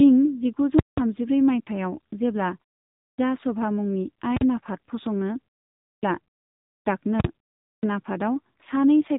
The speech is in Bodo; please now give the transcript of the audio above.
इं जिगुजौ थामजिब्रै माइथायाव जेब्ला प्रजा सभा मुंनि आयेन आफाद फसङो, अब्ला लाद्दाखनो आयेन आफादाव सानै